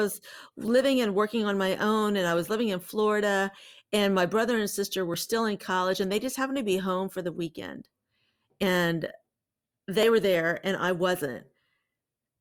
was living and working on my own, and I was living in Florida, and my brother and sister were still in college, and they just happened to be home for the weekend. And they were there, and I wasn't.